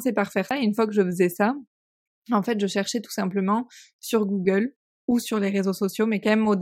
par faire ça et une fois que je faisais ça, en fait, je cherchais tout simplement sur Google ou sur les réseaux sociaux, mais quand même au